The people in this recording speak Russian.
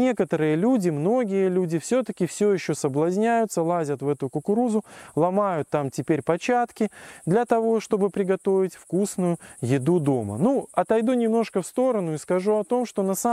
некоторые люди, многие люди все-таки все еще соблазняются, лазят в эту кукурузу, ломают там теперь початки для того, чтобы приготовить вкусную еду дома. Ну, отойду немножко в сторону и скажу о том, что на